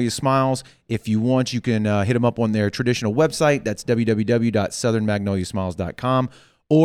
Smiles. If you want, you can uh, hit them up on their traditional website. That's www.southernmagnoliasmiles.com or